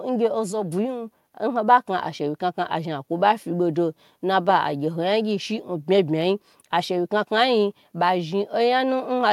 ngye ozo buyi nho ba kna ashewy kna kna azhi akaba kna nchei n nayi agye ho yagyi shi n bma bma yi ashe wyi kna kna yi ba zhi ayanu na